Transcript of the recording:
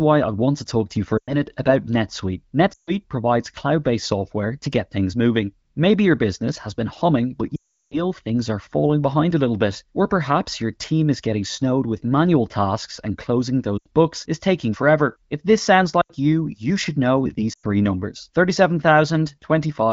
why I want to talk to you for minute about NetSuite. NetSuite provides cloud based software to get things moving. Maybe your business has been humming, but you feel things are falling behind a little bit. Or perhaps your team is getting snowed with manual tasks and closing those books is taking forever. If this sounds like you, you should know these three numbers 37,000, 25,